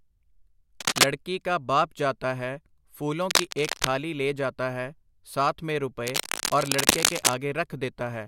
ਲੜਕੀ ਕਾ ਬਾਪ ਜਾਤਾ ਹੈ, ਫੂਲੋਂ ਕੀ ਏਕ ਥਾਲੀ ਲੇ ਜਾਤਾ ਹੈ, ਸਾਥ ਮੇਂ ਰੁਪਏ, ਔਰ ਲੜਕੇ ਕੇ ਆਗੇ ਰਖ ਦੇਤਾ ਹੈ